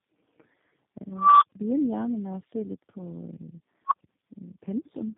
Begynn gjerne med å se litt på pensum.